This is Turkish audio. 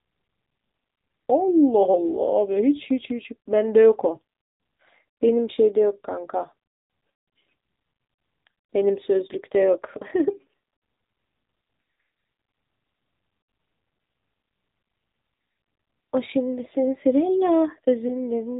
Allah Allah abi. Hiç hiç hiç. Bende yok o. Benim şeyde yok kanka. Benim sözlükte yok. O şimdi sinsirella. Özünde